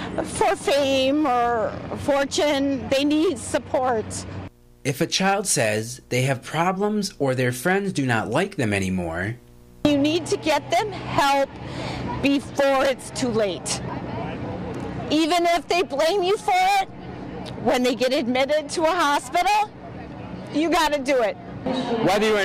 for fame or fortune, they need support. If a child says they have problems or their friends do not like them anymore, you need to get them help before it's too late. Even if they blame you for it, when they get admitted to a hospital, you got to do it. Whether you're an